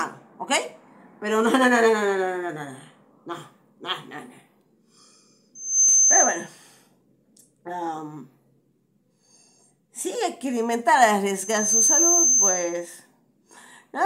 humano, ¿ok? Pero no, no, no, no, no, no, no, no, no, no, no, no, no. Pero bueno. Um, si experimentar arriesgar su salud, pues... Nada,